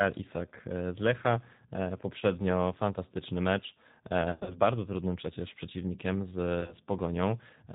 Isak e, z Lecha. E, poprzednio fantastyczny mecz e, z bardzo trudnym przecież przeciwnikiem z, z Pogonią.